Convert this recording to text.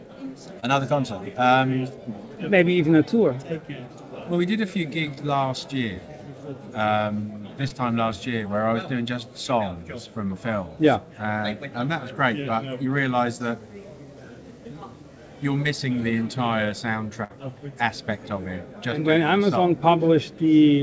Another concert? Um, Maybe even a tour. Well, we did a few gigs last year. Um, this time last year where I was doing just songs from a film. Yeah. Uh, and that was great, but you realise that you're missing the entire soundtrack aspect of it. and when Amazon published the